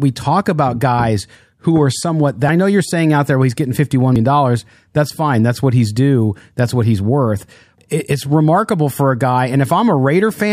we talk about guys who are somewhat that I know you're saying out there well, he's getting 51 million dollars. That's fine. That's what he's due. That's what he's worth it's remarkable for a guy. And if I'm a Raider fan